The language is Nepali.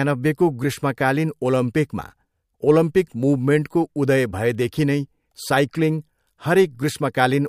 छयानब्बेको ग्रीष्मकालीन ओलम्पिकमा ओलम्पिक मुभमेन्टको उदय भएदेखि नै साइक्लिङ हरेक ग्रीष्मकालीन